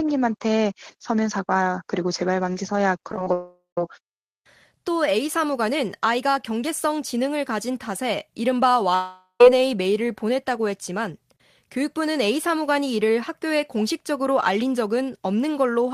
선생님한테 서면 사과 그리고 재발 방지 서약 그런 또 A 사무관은 아이가 경계성 지능을 가진 탓에 이른바 왕의 DNA 메일을 보냈다고 했지만 교육부는 A 사무관이 이를 학교에 공식적으로 알린 적은 없는 걸로